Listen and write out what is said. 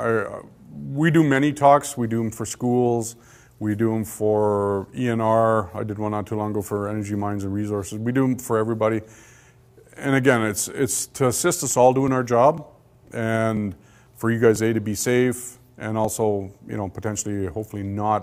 I, we do many talks. We do them for schools. We do them for ENR. I did one not too long ago for Energy Mines and Resources. We do them for everybody. And again, it's it's to assist us all doing our job, and for you guys, A, to be safe and also, you know, potentially, hopefully not